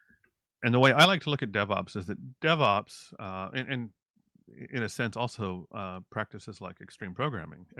And the way I like to look at DevOps is that DevOps, uh, and, and in a sense, also uh, practices like extreme programming